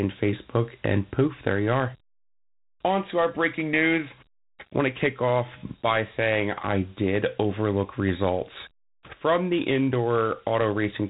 Facebook, and poof, there you are. On to our breaking news. I want to kick off by saying I did overlook results from the indoor auto racing